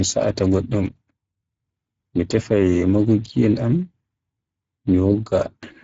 sa'ata goddum, mi tefai mogoggiyel am, mi wogga